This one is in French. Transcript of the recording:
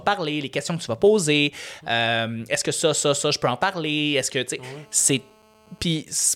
parler, les questions que tu vas poser. Euh, est-ce que ça, ça, ça, je peux en parler? Est-ce que, tu sais, c'est. Puis